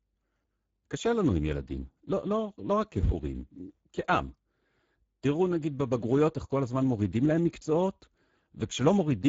קשה לנו עם ילדים, לא, לא, לא רק כהורים, כעם. תראו נגיד בבגרויות איך כל הזמן מורידים להם מקצועות, וכשלא מורידים